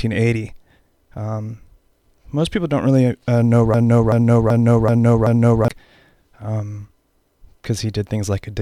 1980. Um, most people don't really uh, know Robert because um, he did things like